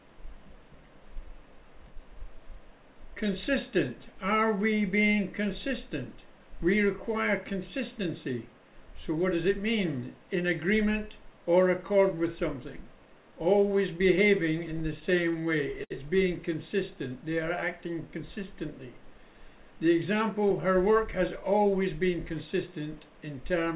Consistent. Are we being consistent? We require consistency so what does it mean? In agreement or accord with something. Always behaving in the same way. It's being consistent. They are acting consistently. The example, her work has always been consistent in terms